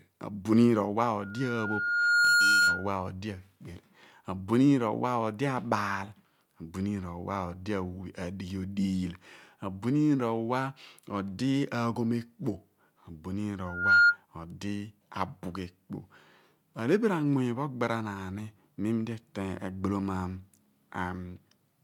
abuniin r'owa odi aaphoph, abuniin r'owa odi akper, abuniin r'owa odi abaal abuniin rowa odi adighi odiil, abuniin r'owa odi aghom ekpo, abuniin r'owa odi abugh ekpo, alephiri anmuny pho ogbaranaan ni mem di egbo iomaam